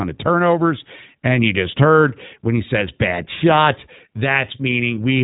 of turnovers. And you just heard when he says bad shots, that's meaning we